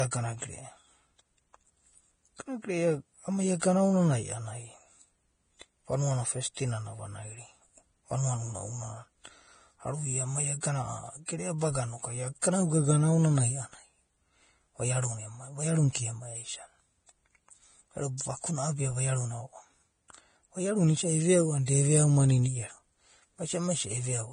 agana gori. Agana gerea amai gana a’anana vauana festinana ai avanaina, vanua na unauna nana aruie amai agana gerea baga noku ai gana uga agana aonanai a’ananai vaiaruna emai, vaiaru naka emai aisania, arab’y vakuna abia vaianuna ao’onia. Vaiaruna ero eveau anana da eveau ananini ero, maisai eveaoa